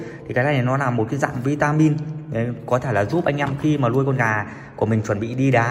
Thì cái này nó là một cái dạng vitamin đấy, có thể là giúp anh em khi mà nuôi con gà của mình chuẩn bị đi đá